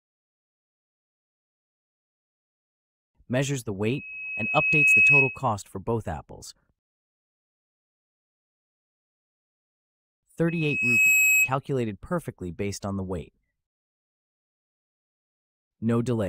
measures the weight, and updates the total cost for both apples. 38 rupees, calculated perfectly based on the weight. No